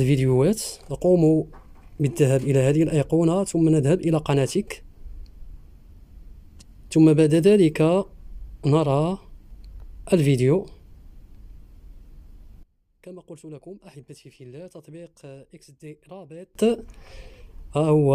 الفيديوهات نقوم بالذهاب إلى هذه الأيقونة ثم نذهب إلى قناتك ثم بعد ذلك نرى الفيديو كما قلت لكم أحبتي في الله تطبيق اكس دي رابط ها هو